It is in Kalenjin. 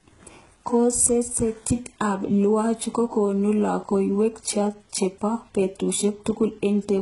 Gosetit ab Iwachu kokonu lokowek chebo betushek tugul en